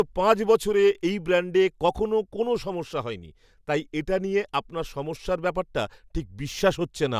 পাঁচ বছরে এই ব্র্যাণ্ডে কখনও কোনও সমস্যা হয়নি, তাই এটা নিয়ে আপনার সমস্যার ব্যাপারটা ঠিক বিশ্বাস হচ্ছে না